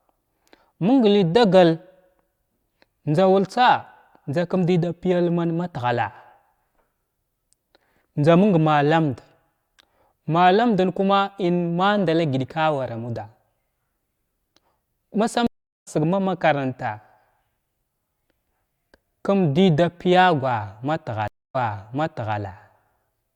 məng ləy dagal njza wur tsa njza kum dəda pəyalaman matghalla njzan məng mallamda mallamdən kuma in madalla gədkwa a wara muda masamdaha səg ma makaranta kum dəyda payagwa ma tghalla